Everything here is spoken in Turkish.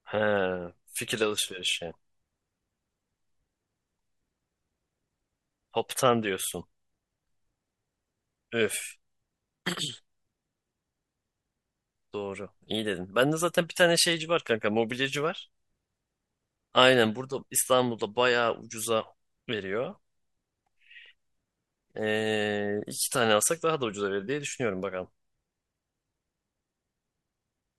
He, fikir alışverişi. Toptan diyorsun. Üf. Doğru. İyi dedin. Bende zaten bir tane şeyci var kanka. Mobilyacı var. Aynen burada İstanbul'da bayağı ucuza veriyor. Ee, iki tane alsak daha da ucuza verir diye düşünüyorum bakalım.